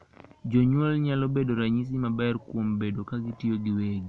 Jonyuol nyalo bedo ranyisi maber kuom bedo kagitiyo giwegi.